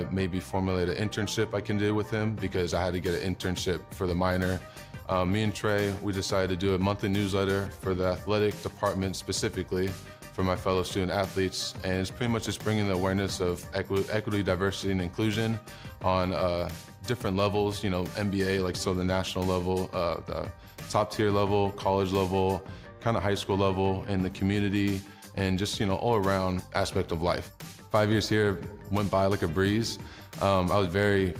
maybe formulate an internship I can do with him because I had to get an internship for the minor. Um, me and Trey, we decided to do a monthly newsletter for the athletic department specifically for my fellow student athletes. And it's pretty much just bringing the awareness of equi equity, diversity, and inclusion on uh, different levels, you know, NBA, like so the national level, uh, the top tier level, college level, kind of high school level, in the community, and just, you know, all around aspect of life. Five years here went by like a breeze. Um, I was very